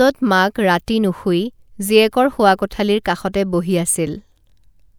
মাক ৰাতি নুশুই জীয়েকৰ শোৱা কোঠালীৰ কাষতে বহি আছিল